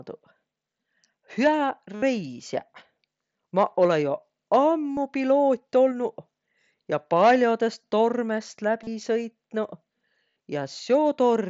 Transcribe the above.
"Hüäq reisjäq! Maq olõ jo ammuq piloot olnuq ja pall'odõst tormõst läbi sõitnuq, ja seo torm,